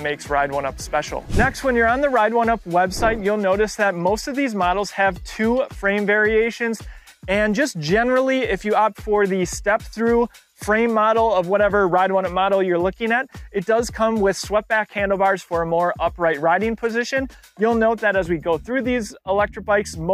makes Ride One Up special. Next, when you're on the Ride One Up website, you'll notice that most of these models have two frame variations. And just generally, if you opt for the step through frame model of whatever ride one model you're looking at, it does come with swept back handlebars for a more upright riding position. You'll note that as we go through these electric bikes, most